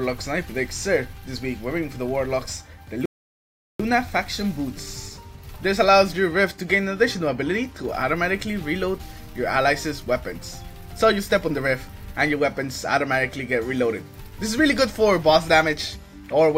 Warlocks and I predict, Xur, this week we're waiting for the Warlocks, the Lunafaction Boots. This allows your Rift to gain an additional ability to automatically reload your allies' weapons. So you step on the Rift and your weapons automatically get reloaded. This is really good for boss damage or